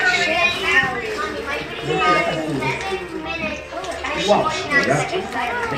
Wow.